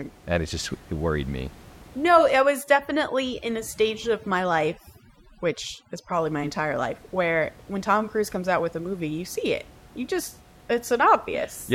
Hmm. And it just it worried me. No, it was definitely in a stage of my life, which is probably my entire life, where when Tom Cruise comes out with a movie, you see it. You just it's an obvious.